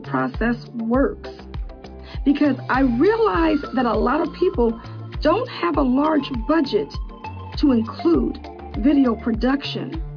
process works. Because I realize that a lot of people don't have a large budget to include video production.